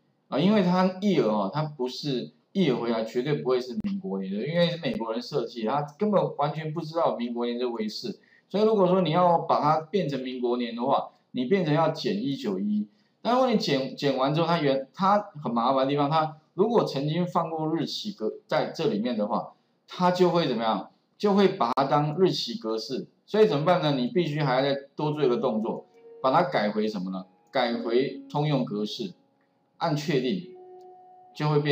啊，因为它一额哦，它不是一额回来，绝对不会是民国年的，因为是美国人设计，他根本完全不知道民国年这回事。所以如果说你要把它变成民国年的话，你变成要减一九一。但如果你剪剪完之后，它原它很麻烦的地方，它如果曾经放过日期格在这里面的话，它就会怎么样？就会把它当日期格式。所以怎么办呢？你必须还要再多做一个动作，把它改回什么呢？改回通用格式，按确定，就会变